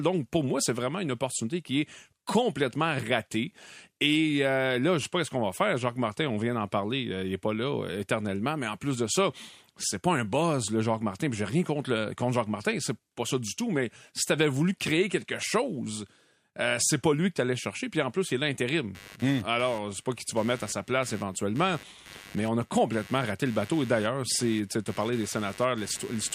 Donc pour moi, c'est vraiment une opportunité qui est complètement ratée. Et euh, là, je sais pas ce qu'on va faire. Jacques Martin, on vient d'en parler, euh, il est pas là éternellement, mais en plus de ça, c'est pas un buzz le Jacques Martin. J'ai rien contre le contre Jacques Martin, c'est pas ça du tout. Mais si t'avais voulu créer quelque chose euh, c'est pas lui que tu allais chercher. Puis en plus, il est là intérim. Hmm. Alors, c'est pas qui tu vas mettre à sa place éventuellement. Mais on a complètement raté le bateau. Et d'ailleurs, tu as parlé des sénateurs, l'histoire